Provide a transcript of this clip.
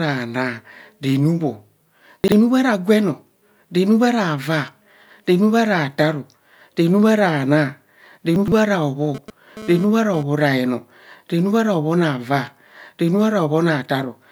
ara naa. renub ọ renub ara gwen, renub ara naa. renub ara obho. renub ara hobho rounen, renub ara hobho navaa. ne nub ara hobho nataa.